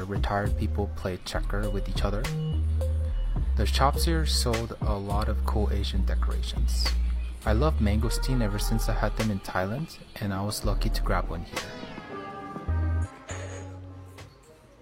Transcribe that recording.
retired people played checker with each other. The shops here sold a lot of cool Asian decorations. I love mangosteen ever since I had them in Thailand, and I was lucky to grab one here.